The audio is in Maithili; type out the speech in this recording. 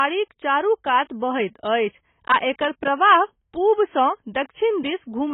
पहाड़ीक चारू कात बहैत अछि आ एकर प्रवाह पूबसँ दक्षिण दिस